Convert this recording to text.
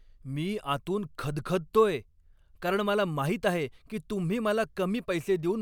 मी आतून खदखदतोय, कारण मला माहित आहे की तुम्ही मला कमी पैसे देऊन